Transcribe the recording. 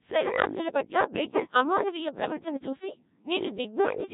శరణార్ధుల పట్ల బ్రిటన్ అమానవీయ ప్రవర్తన చూసి నేను దిగ్భ్రాంతి